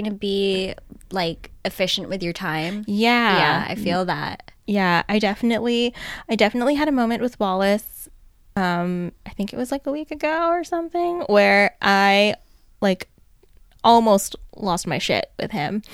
to be like efficient with your time yeah yeah i feel that yeah i definitely i definitely had a moment with wallace um i think it was like a week ago or something where i like almost lost my shit with him,